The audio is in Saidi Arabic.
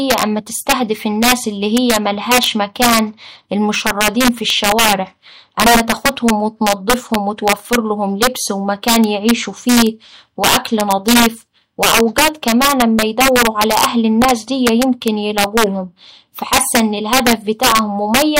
اما تستهدف الناس اللي هي مالهاش مكان المشردين في الشوارع، بتاخدهم وتنضفهم وتوفرلهم لبس ومكان يعيشو فيه وأكل نضيف وأوقات كمان أما يدوروا على أهل الناس دي يمكن يلاقوهم. فحاسة إن الهدف بتاعهم مميز